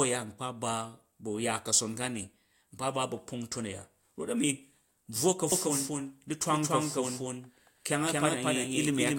a̱ye nkpa ba bu̱ ya ka̱sok ka̱ni, nkpa ba bu̱, kpung tun a̱ya, rot a̱ni bvwo ka̱pffun, du̱twang ka̱pffun kyang a a̱kpa̱tan yee ilimi a̱ya